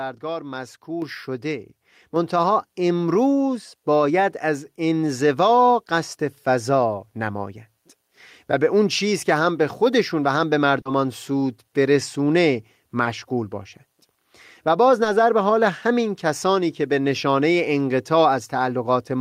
پروردگار مذکور شده منتها امروز باید از انزوا قصد فضا نمایند و به اون چیز که هم به خودشون و هم به مردمان سود برسونه مشغول باشد و باز نظر به حال همین کسانی که به نشانه انقطاع از تعلقات